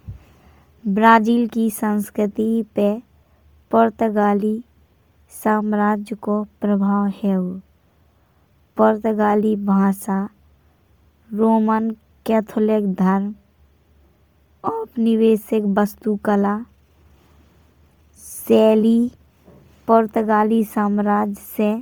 ब्राज़ील की संस्कृति पे पुर्तगाली साम्राज्य को प्रभाव हैंगो। पुर्तगाली भाषा रोमन कैथोलिक धर्म औपनिवेशिक वस्तु कला। शैली पुर्तगाली साम्राज्य से